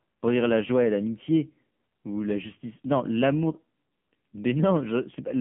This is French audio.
Pour dire la joie et l'amitié, ou la justice. Non, l'amour. Mais non, je, je sais pas,